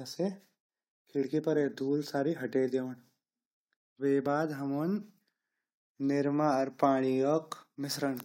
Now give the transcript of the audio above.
से खिड़की परे साड़ी धुल हेट दयोंड़ वेगा बाद हमुन निरमा अर पांडी योक मिश्रन्ड